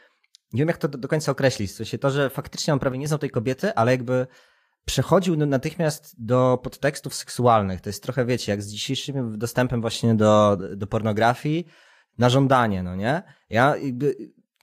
nie wiem, jak to do końca określić. W sensie to, że faktycznie on prawie nie znał tej kobiety, ale jakby przechodził natychmiast do podtekstów seksualnych. To jest trochę, wiecie, jak z dzisiejszym dostępem właśnie do, do pornografii na żądanie, no nie? Ja jakby